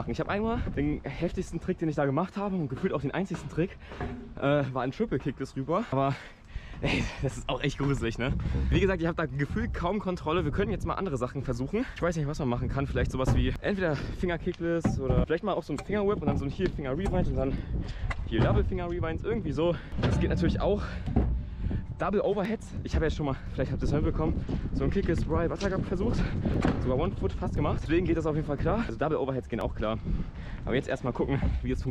machen. Ich habe einmal den heftigsten Trick, den ich da gemacht habe und gefühlt auch den einzigsten Trick, äh, war ein Triple Kick das rüber. Aber Ey, das ist auch echt gruselig, ne? Wie gesagt, ich habe da gefühlt kaum Kontrolle. Wir können jetzt mal andere Sachen versuchen. Ich weiß nicht, was man machen kann. Vielleicht sowas wie entweder Finger Fingerkickless oder vielleicht mal auch so ein Fingerwhip und dann so ein hier Finger Rewind und dann hier Double Finger Rewinds. Irgendwie so. Das geht natürlich auch. Double Overheads. Ich habe ja schon mal, vielleicht habt ihr es mitbekommen, so ein Kickes Ride Wassergap versucht. Sogar One Foot fast gemacht. Deswegen geht das auf jeden Fall klar. Also Double Overheads gehen auch klar. Aber jetzt erstmal gucken, wie es